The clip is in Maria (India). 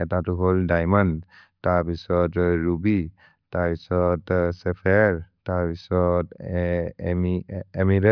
ē ततु होल् दैमन्। तपिसोद् रुबि, तपिसोद् सेफेर्, तपिसोद् एमेरल्द्,